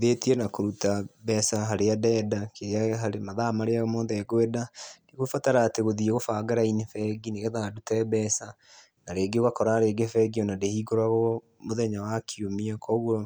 ũndeithĩtie na kũruta mbeca harĩa ndenda, matha marĩa mothe ngwenda. Tigũbatara atĩ gũthiĩ gũbanga raini bengi nĩgetha ndute mbeca, na rĩngĩ ũgakora tarĩngĩ bengĩ ndĩhingũragwo mũthenya wa kiumia. Koguo